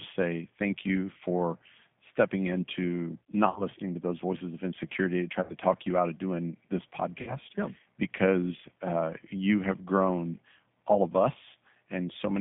just say thank you for stepping into not listening to those voices of insecurity that tried talk you out of doing this podcast yeah. because uh, you have grown all of us in so many